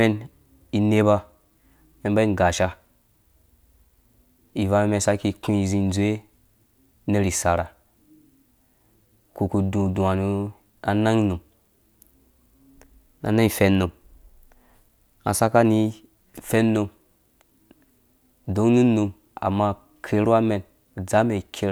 ineba mɛn mba gasha ivangyɔ mi saki kũ zi dzowe nerh isarhe wuku doduwa nan unum na nang ifɛnnum amaa kerhu wamɛn dza mɛn iker